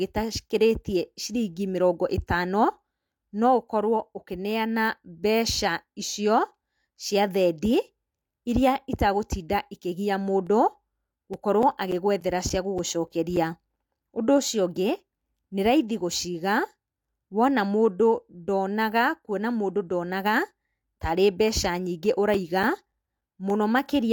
gĩtakĩrĩtie ciringi mĩrongo ĩtano, no ũkorwo ũkĩneana mbeca icio cia thendi iria itagũtinda ikĩgia mũndũ gũkorwo agĩgũethera cia gũgũcokeria. Ũndũ ũcio ũngĩ, nĩ raithi gũciiga, kuona mũndũ ndonaga tarĩ mbeca nyingĩ ũraiga, mũno makĩria